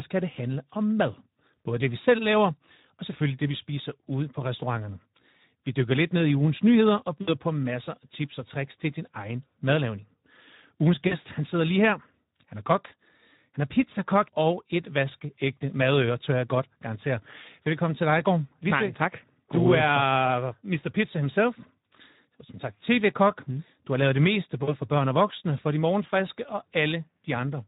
skal det handle om mad. Både det, vi selv laver, og selvfølgelig det, vi spiser ude på restauranterne. Vi dykker lidt ned i ugens nyheder og byder på masser af tips og tricks til din egen madlavning. Ugens gæst, han sidder lige her. Han er kok. Han er pizzakok og et vaskeægte madøre, tør jeg godt garantere. Velkommen til dig, Gorm. Mange tak. Du er Mr. Pizza himself som sagt tv-kok. Mm. Du har lavet det meste, både for børn og voksne, for de morgenfriske og alle de andre.